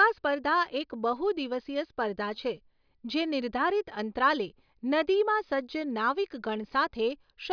સ્પર્ધા એક બહુ દિવસીય સ્પર્ધા છે જે નિર્ધારિત અંતરાલે નદીમાં સજ્જ નાવિકગણ સાથે